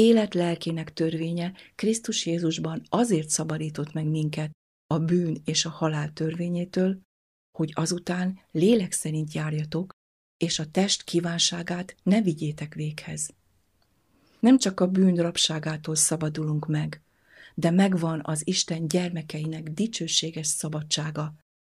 élet lelkének törvénye Krisztus Jézusban azért szabadított meg minket a bűn és a halál törvényétől, hogy azután lélek szerint járjatok, és a test kívánságát ne vigyétek véghez. Nem csak a bűn rabságától szabadulunk meg, de megvan az Isten gyermekeinek dicsőséges szabadsága,